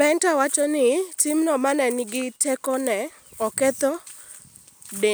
Benta wacho ni timno ma ne nigi teko ne oketho